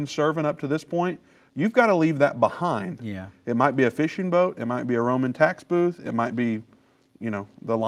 serving up to this point, you've got to leave that behind. Yeah. It might be a fishing boat, it might be a Roman tax booth, it might be, you know, the